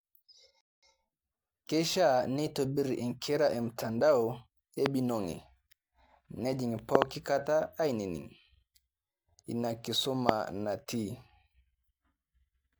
Keishaa neitobir inkera emtandao e binogi, nejing' pooki kata ainining' ina kisuma natii